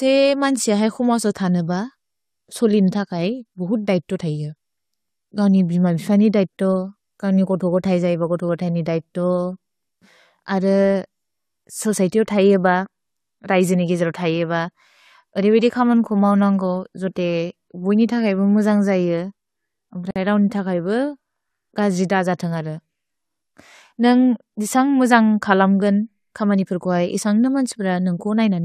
मन्क्सिअ है खुमसो थनेब सोलिन् थकै बुहुत् दैत्तु थैयो। गनि बिम बिफनि दैत्तु, गनि कोथो कोथै जैब कोथो कोथनि दैत्तु। अर सल्सैतिओ थैयो ब, रैजिनि गेज्र थैयो ब। अदेविदे खमन् कु मौनन्गो जोते बुइनि थकैब मुजन्ग् जैयो, प्रएरौनि थकैब गज्जिद जाथन्गर। नन्ग् जिसन्ग् मुजन्ग् खलम् गेन्, खमनि पुर्को है, इसन्ग् नमन् तिबर नन्ग्को नैन नि